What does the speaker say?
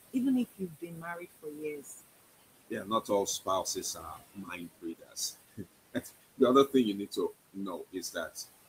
even if you've been married for years. Yeah, not all spouses are mind readers. the other thing you need to know is that